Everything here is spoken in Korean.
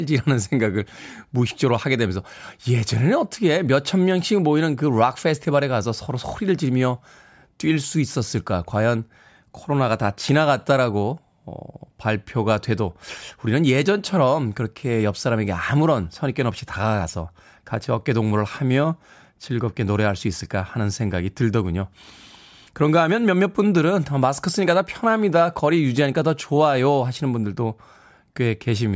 팔지라는 생각을 무의식적으로 하게 되면서 예전에는 어떻게 몇천 명씩 모이는 그 락 페스티벌에 가서 서로 소리를 지르며 뛸 수 있었을까? 과연 코로나가 다 지나갔다라고 어, 발표가 돼도 우리는 예전처럼 그렇게 옆 사람에게 아무런 선입견 없이 다가가서 같이 어깨 동무를 하며 즐겁게 노래할 수 있을까 하는 생각이 들더군요. 그런가 하면 몇몇 분들은 어, 마스크 쓰니까 다 편합니다. 거리 유지하니까 더 좋아요. 하시는 분들도 꽤 계십니다.